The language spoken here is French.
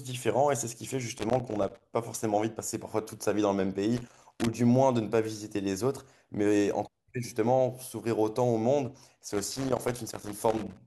différents et c'est ce qui fait justement qu'on n'a pas forcément envie de passer parfois toute sa vie dans le même pays, ou du moins de ne pas visiter les autres. Mais en fait, justement, s'ouvrir autant au monde, c'est aussi en fait une certaine forme